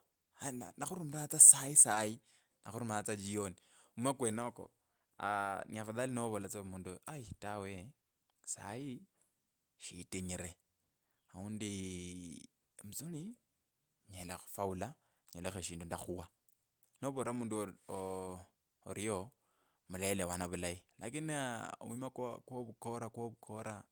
ari nakhurumira tsa sai sai nakhurumira tsa jioni mwima kwenokwo aaa ni afadhali ata novolera mundu, aii tawe sai shitinyire aundi mutsuli nyela khufaula enyolekho shindu ndakhuwa. Novolera mundu ori ooh oryo mulaelewanq vulayi. Lakini na omwima kwo kwo kukora kwo vukora